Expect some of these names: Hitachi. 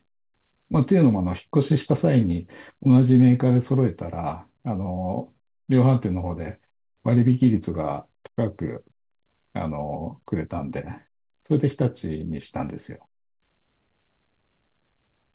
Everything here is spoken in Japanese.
まあ、っていうのも、あの、引っ越しした際に同じメーカーで揃えたら、あの、量販店の方で割引率が高く、あの、くれたんで、それで日立にしたんですよ。